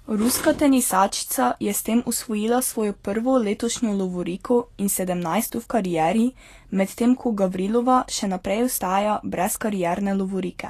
Ruska tenisačica je s tem osvojila svojo prvo letošnjo lovoriko in sedemnajsto v karieri, medtem ko Gavrilova še naprej ostaja brez karierne lovorike.